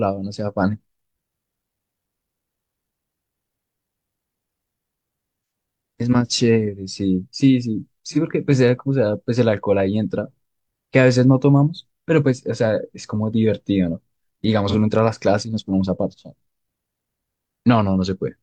lado, no se afane. Es más chévere, sí, sí, sí. Sí, porque pues sea como sea, pues el alcohol ahí entra, que a veces no tomamos, pero pues, o sea, es como divertido, ¿no? Digamos, uno entra a las clases y nos ponemos a parchar. No, no, no se puede.